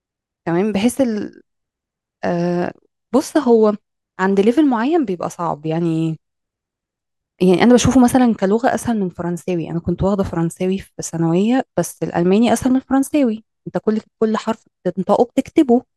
تمام بحيث ال آه، بص هو عند ليفل معين بيبقى صعب يعني يعني انا بشوفه مثلا كلغه اسهل من فرنساوي انا كنت واخده فرنساوي في ثانويه بس الالماني اسهل من الفرنساوي انت كل كل حرف بتنطقه بتكتبه